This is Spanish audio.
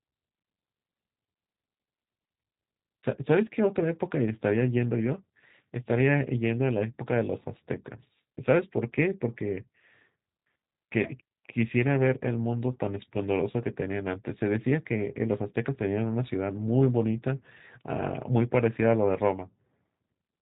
Sa- ¿Sabes qué otra época estaría yendo yo? Estaría yendo a la época de los aztecas. ¿Sabes por qué? Porque que, quisiera ver el mundo tan esplendoroso que tenían antes. Se decía que eh, los aztecas tenían una ciudad muy bonita, ah, muy parecida a lo de Roma.